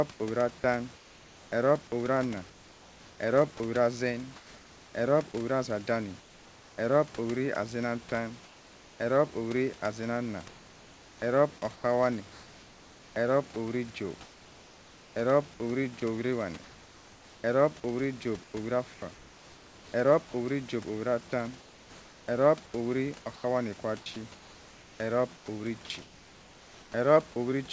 erop-owit-attan erop-owit-anna erop owit asin erop-owit assadani erop owit nzann-attan erop-owit nzann-anna erop okhabwani erop-owit johb. erop owit johb owit-wani erop owit johb owit affa erop owit johb owit attan erop owit okhabwani kwa chi erop owit-chi erop owit